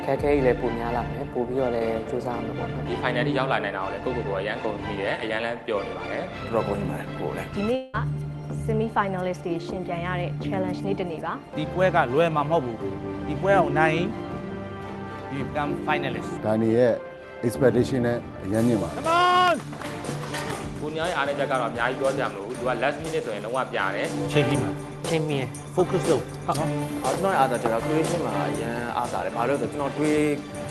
ခက်အခဲကြီးလည်းပိုများလာမယ်ပိုပြီးတော့လည်းစူးစမ်းရမှာပေါ့နော်ဒီ final ထိရောက်လာနိုင်တာကိုလည်းကိုကိုကိုအရန်ကုန်မိတယ်အရန်လည်းပျော်နေပါတယ်ပျော်ကုန်နေပါတယ်ကိုလည်းဒီနsemi finalist တွေရှင်ပြိုင်ရတဲ့ challenge နေ့တနေ့ပါဒီပွဲကလွယ်မှာမဟုတ်ဘူးဒီပွဲအောင်နိုင် you become finalist ဒါနေရဲ့ expectation နဲ့အရန်ညင်ပါ Come on ကိုညာရဲ့အားနဲ့ချက်ကတော့အများကြီးပြောကြမလို့သူက last minute ဆိုရင်လုံးဝပြတယ်ချိန်ပြီးပါချိန်မီ focus လုပ်ဟုတ်နော်ကျွန်တော်အားသာကျွန်တော် creation မှာအရင်အားသာတယ်ဘာလို့လဲဆိုကျွန်တော်တွေးကျ